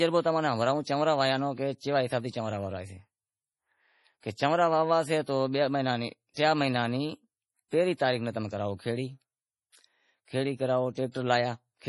تجربو تمیں ہنبھڑائوں چونرا واہوایا روں کہ ایوے حساب تھیں چونرا وہوارائیجسیں، جے چونرا ہونویا سے تو بیاں مہیناں ری ٹیاں مہیناں ری پہریں تاریخ رو تمیں کراوو کھیڑی، کھیڑی کرائو، ٹیکٹر لایا